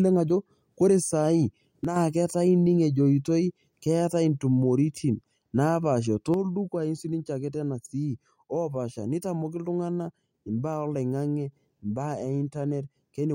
oleng ajo ore sai ata ining ajo ketai ntumoritin napasha toldukai ake sinche sai opaasha nitamoki ltunganak mbaa oloingani mbaa einternet, keneikuni